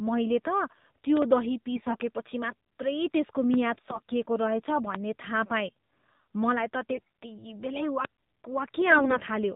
मैले त त्यो दही पिइसकेपछि मात्रै त्यसको मियाद सकिएको रहेछ भन्ने थाहा पाएँ। मलाई त त्यतिबेलै वाकवाकी आउनथाल्यो।